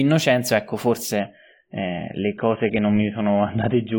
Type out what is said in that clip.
Innocenzo, ecco, forse eh, le cose che non mi sono andate